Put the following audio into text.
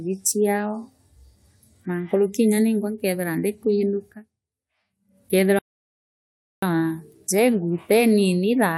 chiao naa nkuethirwa jeengwitaa iinini